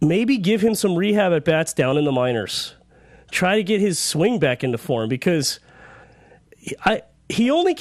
maybe give him some rehab at bats down in the minors. Try to get his swing back into form because I he only